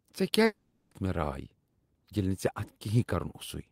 ژے کیازِ مےٚ راے ییلِہ نہٕ ژےٚ اتھ کِہٕنۍ کرُن اوسُے ۔